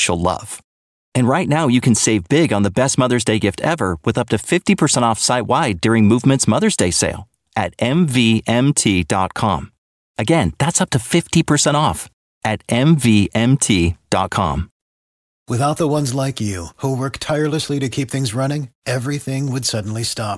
she'll love. And right now, you can save big on the best Mother's Day gift ever with up to 50% off site wide during Movement's Mother's Day sale at MVMT.com. Again, that's up to 50% off at MVMT.com. Without the ones like you, who work tirelessly to keep things running, everything would suddenly stop.